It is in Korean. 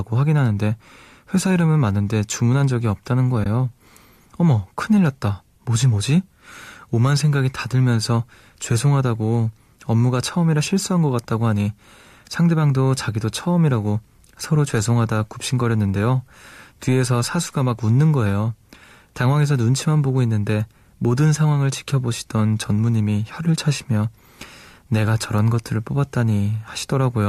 라고 확인하는데 회사 이름은 맞는데 주문한 적이 없다는 거예요. 어머, 큰일 났다. 뭐지 뭐지? 오만 생각이 다 들면서 죄송하다고 업무가 처음이라 실수한 것 같다고 하니 상대방도 자기도 처음이라고 서로 죄송하다 굽신거렸는데요. 뒤에서 사수가 막 웃는 거예요. 당황해서 눈치만 보고 있는데 모든 상황을 지켜보시던 전무님이 혀를 차시며 내가 저런 것들을 뽑았다니 하시더라고요.